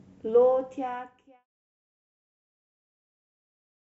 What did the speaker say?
Low Thia Khiang Sultan Abu Bakar and